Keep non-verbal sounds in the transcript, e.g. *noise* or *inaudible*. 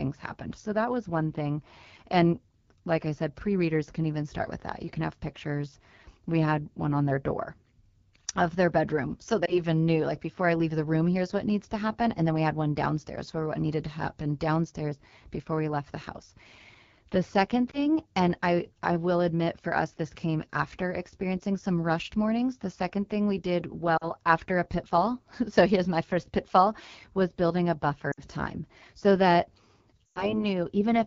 things happened. So that was one thing. And like I said, pre readers can even start with that. You can have pictures we had one on their door of their bedroom. So they even knew, like, before I leave the room, here's what needs to happen. And then we had one downstairs for what needed to happen downstairs before we left the house. The second thing, and I, I will admit for us, this came after experiencing some rushed mornings. The second thing we did well after a pitfall, *laughs* so here's my first pitfall, was building a buffer of time so that knew even if